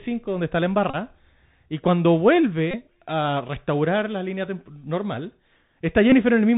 donde está la embarra. Y cuando vuelve a restaurar la línea normal, está Jennifer en el mismo